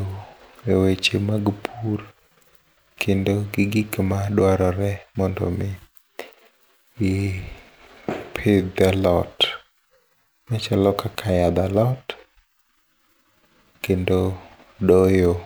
e weche mag pur kendo gi gik madwarore mondo mi ipidh alot machalo kaka yadh alot kendo doyo